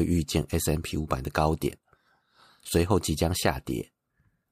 遇见 S M P 五百的高点，随后即将下跌。